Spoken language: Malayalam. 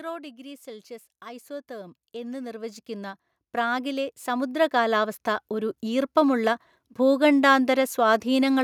ഡിഗ്രി സെൽഷ്യസ് ഐസോതേർമ് എന്ന് നിർവചിക്കുന്ന പ്രാഗിലെ സമുദ്രകാലാവസ്ഥ ഒരു ഈർപ്പമുള്ള ഭൂഖണ്ഡാന്തര സ്വാധീനങ്ങളുള്ള